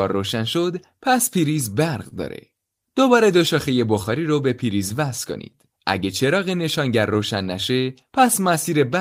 روشن شد پس پریز برق داره. دوباره دو بخاری رو به پریز وصل کنید. اگه چراغ نشانگر روشن نشه پس مسیر